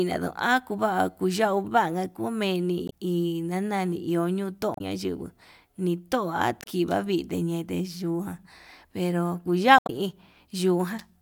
kovindatuu akuva kuyau kuvanka kuveni hi ñanani iho ñuu tujón niña yingui, nito atunka kiva kite ñete yuján pero kuyauni yuján.